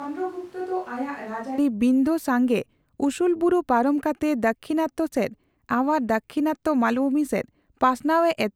ᱪᱚᱱᱫᱨᱚᱜᱩᱯᱛᱚ ᱫᱚ ᱟᱭᱟᱜ ᱨᱟᱡᱟᱹᱨᱤ ᱵᱤᱱᱫᱷᱚ ᱥᱟᱝᱜᱮ ᱩᱥᱩᱞᱵᱩᱨᱩ ᱯᱟᱨᱚᱢ ᱠᱟᱛᱮ ᱫᱟᱠᱦᱤᱱ ᱥᱮᱪ ᱟᱟᱨ ᱰᱟᱠᱦᱤᱱᱟᱛᱛᱚ ᱢᱟᱞᱣᱩᱢᱤ ᱥᱮᱪ ᱯᱟᱥᱱᱟᱣᱼᱮ